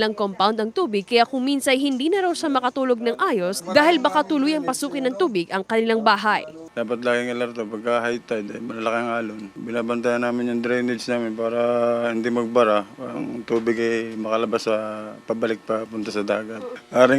compound ang tubig kaya kuminsay hindi na raw siya makatulog ng ayos dahil baka tuloy ang pasukin ng tubig ang kanilang bahay. Dapat laging alerto pagka high tide, ay eh, malalaking alon. Binabantayan namin yung drainage namin para hindi magbara. Ang tubig ay eh, makalabas sa pabalik pa punta sa dagat. Ari